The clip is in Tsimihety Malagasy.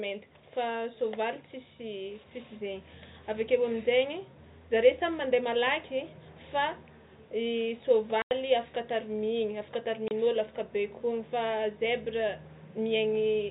maintimainty fa soavaly tsisy tsisy zaigny, avy avy ake o amin-jaigny zareo samy mandeha malaky fa i soavaly afaka tarimigny afaka tarimin'ôlo afaka baikoina fa zebra miaigny